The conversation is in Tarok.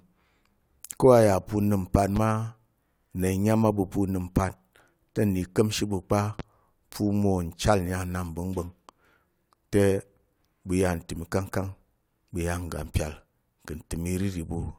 ko. A yà pa̱ n nəm mpat ma na i nyám a ɓu pu nəm mpat te nna i ka̱mshi ɓu kpa pa̱ u mwo nchal nyar nnap mɓa̱ngɓa̱ng te ɓu ya ntəm ikangkang. Ɓu ya ngga mpyal ka̱ ntəm iriri ɓu